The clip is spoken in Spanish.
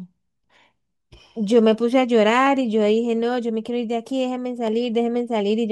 yo me puse a llorar y yo dije, no, yo me quiero ir de aquí, déjenme salir, déjenme salir, y